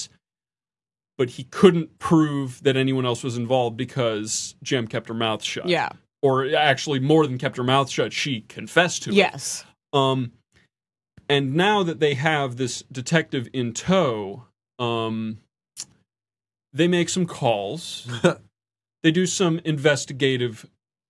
but he couldn't prove that anyone else was involved because Jem kept her mouth shut. Yeah. Or actually, more than kept her mouth shut, she confessed to yes. it. Yes. Um, and now that they have this detective in tow, um, they make some calls. they do some investigative